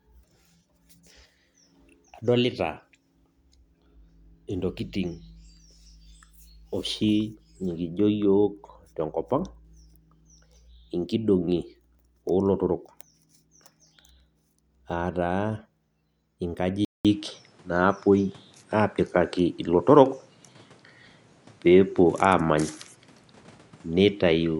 Adolita intokitin oshi nekijo osi yiok tenkoapng' inkidongi oolotorok aa naa inkajijik naapuoi aapikaki ilotorok peepuo aamany nitau